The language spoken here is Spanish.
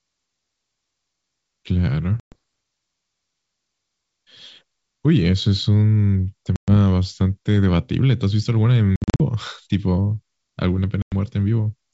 claro. Oye, eso es un tema bastante debatible. ¿Te has visto alguna en vivo? Tipo, alguna pena muerte en vivo.